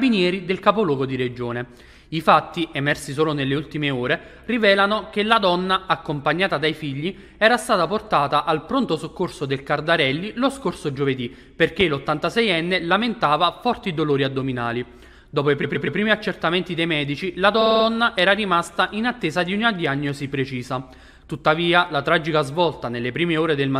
carabinieri del capoluogo di regione. I fatti, emersi solo nelle ultime ore, rivelano che la donna, accompagnata dai figli, era stata portata al pronto soccorso del Cardarelli lo scorso giovedì perché l'86enne lamentava forti dolori addominali. Dopo i primi accertamenti dei medici, la donna era rimasta in attesa di una diagnosi precisa. Tuttavia, la tragica svolta nelle prime ore del